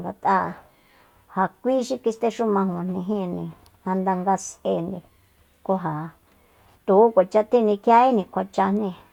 ngat'a ja kui xi kistexumajojnijinnde janda nga s'ae ku ja tuku kuacha tjinikjiéjíjni kjua chajni